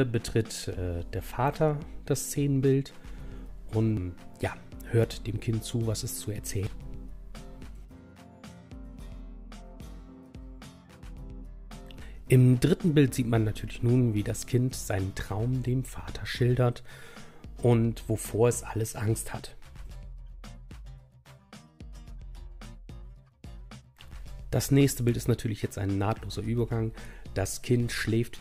betritt äh, der Vater das Szenenbild und ähm, ja, hört dem Kind zu, was es zu erzählen Im dritten Bild sieht man natürlich nun, wie das Kind seinen Traum dem Vater schildert und wovor es alles Angst hat. Das nächste Bild ist natürlich jetzt ein nahtloser Übergang. Das Kind schläft